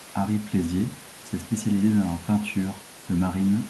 Ary Pleysier s'est spécialisé dans la peinture de marines